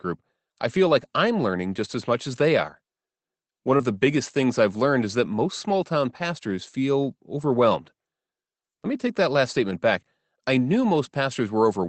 group, I feel like I'm learning just as much as they are. One of the biggest things I've learned is that most small town pastors feel overwhelmed. Let me take that last statement back. I knew most pastors were